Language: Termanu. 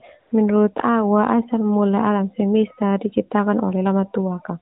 Menurut au asal mula alam semesta diciptakan oleh lamatuak.